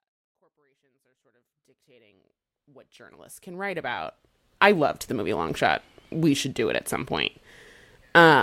corporations are sort of dictating what journalists can write about. I loved the movie Long Shot. We should do it at some point. Um,